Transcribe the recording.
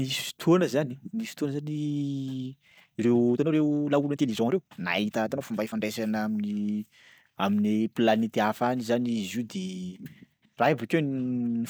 nisy fotoana zany nisy fotoana zany reo hitanao reo laolo intelligent reo nahita itanao fomba ifandraisana amin'ny amin'ny planety hafa any zany izy io de raha io bakeo n-